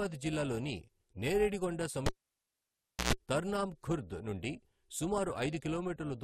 జిల్లాలోని నేరేడిగొండ తర్నామ్ ఖుర్ద్ నుండి సుమారు ఐదు కిలోమీటర్లు